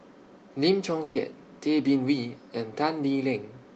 Lim Chong Keat Tay Bin Wee and Tan Lee Leng